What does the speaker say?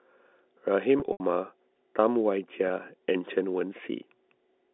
Rahim Omar Tam Wai Jia and Chen Wen Hsi